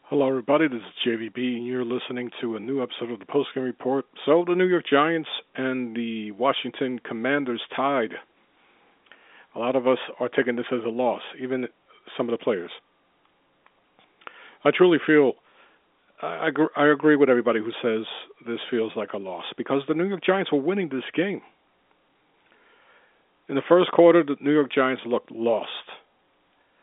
Hello, everybody. This is JVB, and you're listening to a new episode of the Postgame Report. So, the New York Giants and the Washington Commanders tied. A lot of us are taking this as a loss, even some of the players. I truly feel I, I agree with everybody who says this feels like a loss because the New York Giants were winning this game. In the first quarter, the New York Giants looked lost,